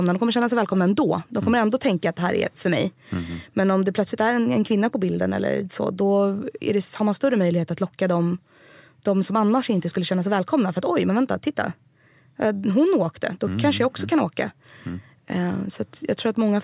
de kommer känna sig välkomna ändå. De kommer mm. ändå tänka att det här är för mig. Mm. Men om det plötsligt är en, en, kvinna på bilden eller så då det, har man större möjlighet att locka dem, de som annars inte skulle känna sig välkomna. För att oj, men vänta, titta. Eh, hon åkte, då mm. kanske jag också mm. kan åka. Mm. Eh, så jag tror att många